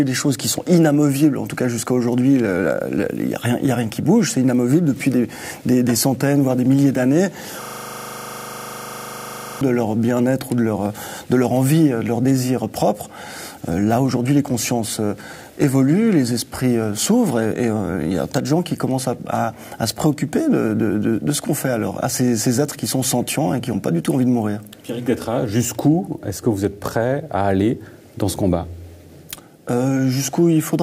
des choses qui sont inamovibles, en tout cas jusqu'à aujourd'hui, il n'y a, rien qui bouge, c'est inamovible depuis des, centaines, voire des milliers d'années. de leur bien-être ou de leur, de leur envie, de leur désir propre. Euh, là, aujourd'hui, les consciences euh, évoluent, les esprits euh, s'ouvrent et, il y a un tas de gens qui commencent à, se préoccuper de, ce qu'on fait alors, à ces, êtres qui sont sentients et qui n'ont pas du tout envie de mourir. Pierre Détra, jusqu'où est-ce que vous êtes prêt à aller dans ce combat Jusqu'où il faudra.